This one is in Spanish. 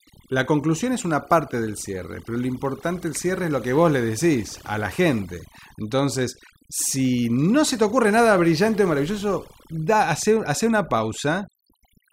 La conclusión es una parte del cierre, pero lo importante del cierre es lo que vos le decís a la gente. Entonces, si no se te ocurre nada brillante o maravilloso, da, hace, una pausa